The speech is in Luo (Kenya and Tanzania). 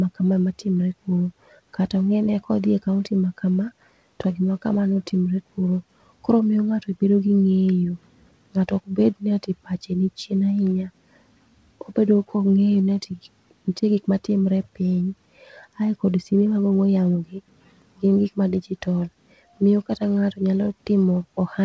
kama ema timre kuro. Kata ong'e ni kodhi e kaonti ma kama to gima kama ema notimre kuro, koro miyo ng'ato bedo gi ng'eyo. Ng'ato ok bed ni ati pache ni chien ahinya, obedo kong'eyo ni nitie gik matimre e piny. Ae kod simbe mag ong'we yamo gi, gin gik ma dijitol, miyo kata ng'ato nyalo timo ohande